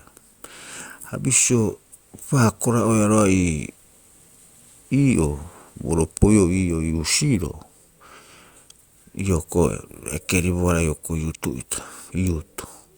Ha bisio paakora'oeaa roga'a ii ii'oo, boropoi'oo ii'oo ii husiroo, hioko'i a ekeribohara hioko'i youth ita. Youth,